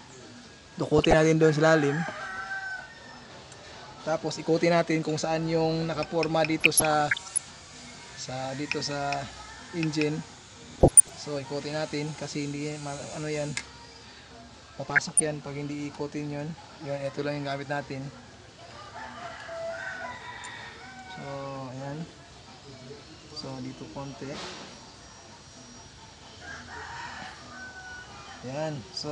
Dukutin natin doon sa lalim. Tapos ikutin natin kung saan yung nakaporma dito sa sa dito sa engine so ikotin natin kasi hindi ano yan papasok yan pag hindi ikotin yun yun ito lang yung gamit natin so ayan so dito konti ayan so